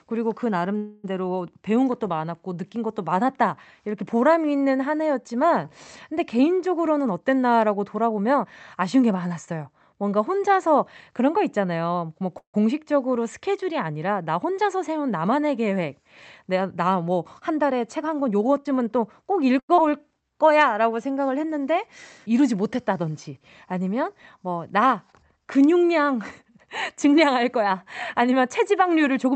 그리고 그 나름대로 배운 것도 많았고, 느낀 것도 많았다. 이렇게 보람 있는 한 해였지만, 근데 개인적으로는 어땠나라고 돌아보면 아쉬운 게 많았어요. 뭔가 혼자서 그런 거 있잖아요. 뭐 공식적으로 스케줄이 아니라 나 혼자서 세운 나만의 계획. 내가 나 뭐 한 달에 책 한 권 요거쯤은 또 꼭 읽어볼 거야 라고 생각을 했는데 이루지 못했다든지 아니면 뭐 나 근육량 증량할 거야. 아니면 체지방률을 조금